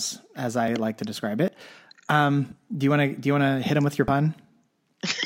as I like to describe it. Um, do you want to do you want to hit him with your pun?